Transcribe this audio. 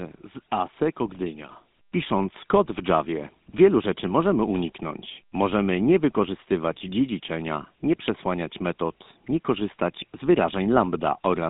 z ASECO Gdynia. Pisząc kod w Javie, wielu rzeczy możemy uniknąć. Możemy nie wykorzystywać dziedziczenia, nie przesłaniać metod, nie korzystać z wyrażeń lambda oraz